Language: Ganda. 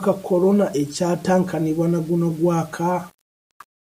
ka Corona ekyatankanibwa na guno gwaka?